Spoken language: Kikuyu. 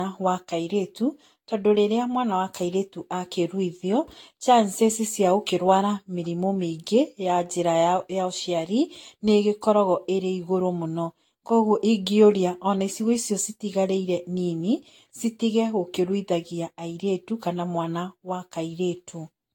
wa kairĩtu, tondũ rĩrĩa mwana wa kairĩtu akĩruithio, chances ciagũkĩrwara mĩrimũ mĩingĩ ya njĩra ya ũciari, nĩ ĩgĩkoragwo ĩrĩ igũrũ mũno. Koguo ingĩũria ona icigo icio citigarĩire nini, citige gũkĩruithagia airĩtu, kana mwana wa kairĩtu.